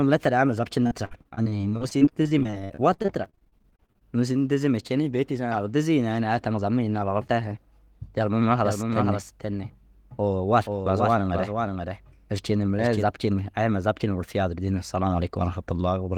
mire ter aya ma zapcine tira inii nuŋu sîin nu dizii ma- i wade tira. Nuu sîin nu diziimai cenii bêi tiisiŋa abba dizii yinii aya taŋa zamu yinaa labar tayi hee. Te yalimuu mire halas ten ni owol lu war bazu wariŋare erci ni mire i zapci ni aya ma zapci ni gurti gurti yegaa duro dîn nu, salamalekum warahuma tûllahi